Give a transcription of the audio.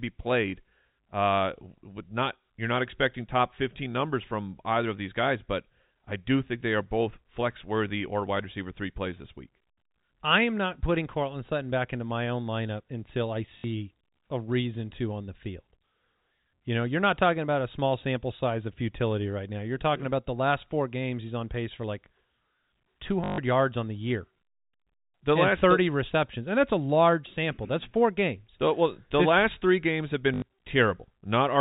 be played. Uh, with not you're not expecting top 15 numbers from either of these guys, but I do think they are both flex worthy or wide receiver three plays this week. I am not putting Courtland Sutton back into my own lineup until I see a reason to on the field. You know, you're not talking about a small sample size of futility right now. You're talking about the last four games he's on pace for like 200 yards on the year. The and last 30 th- receptions. And that's a large sample. That's four games. The, well, the this, last 3 games have been terrible. Not